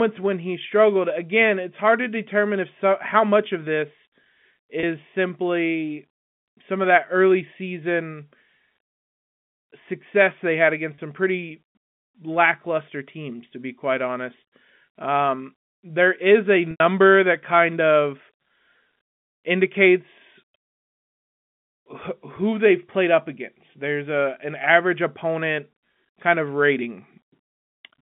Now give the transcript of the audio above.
when he struggled. Again, it's hard to determine if so, how much of this is simply some of that early season success they had against some pretty lackluster teams, to be quite honest. Um, there is a number that kind of indicates wh- who they've played up against. There's a an average opponent kind of rating.